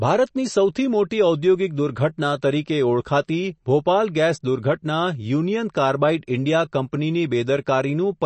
ભારતની સૌથી મોટી ઔદ્યોગિક દુર્ઘટના, તરીકે ઓળખાતી ભોપાલ ગેસ દુર્ઘટના યુનિયન કાર્બાઇડ ઇન્ડિયા કંપનીની બેદરકારીનું